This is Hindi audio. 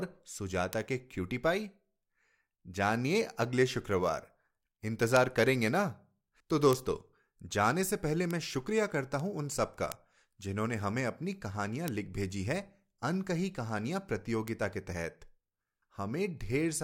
सुजाता के क्यूटी पाई जानिए अगले शुक्रवार इंतजार करेंगे ना तो दोस्तों जाने से पहले मैं शुक्रिया करता हूं उन सब का जिन्होंने हमें अपनी कहानियां लिख भेजी है अनकही कहानियां प्रतियोगिता के तहत हमें ढेर